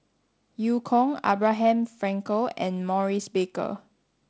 Eu Kong Abraham Frankel and Maurice Baker